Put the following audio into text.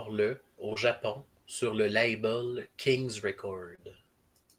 le au Japon sur le label King Records.